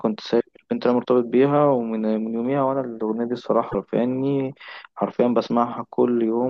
كنت سايب كنت أنا مرتبط بيها ومن من يوميها وأنا الأغنية دي الصراحة مرفعني حرفيا بسمعها كل يوم